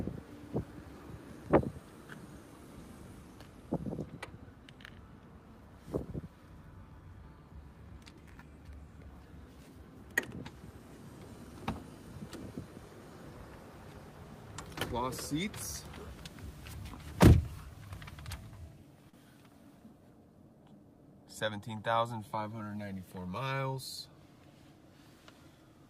cloth seats. Seventeen thousand five hundred ninety-four miles.